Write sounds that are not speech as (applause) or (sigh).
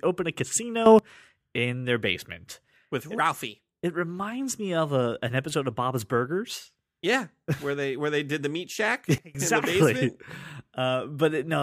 open a casino in their basement with it, Ralphie. It reminds me of a an episode of Bob's Burgers. Yeah, where they where they did the meat shack (laughs) exactly. Uh, but it, no,